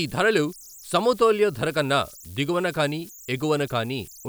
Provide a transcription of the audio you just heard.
ఈ ధరలు సమతౌల్య ధరకన్న దిగువన కానీ ఎగువన కానీ